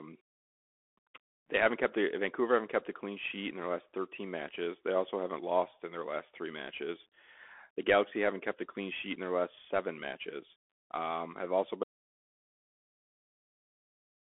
they haven't kept the Vancouver haven't kept a clean sheet in their last 13 matches. They also haven't lost in their last three matches. The Galaxy haven't kept a clean sheet in their last seven matches. Um, have also been